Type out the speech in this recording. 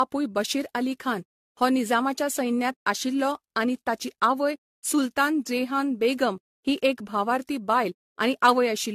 बापूय बशीर अलीखान हो निजामाच्या सैन्यांत आशिल्लो आनी ताची आवय सुलतान जेहान बेगम ही एक भावार्थी बायल आनी आवय आशिल्ली.